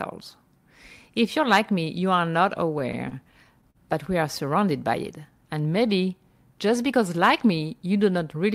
If you're like me, you are not aware, but we are surrounded by it. And maybe just because, like me, you do not really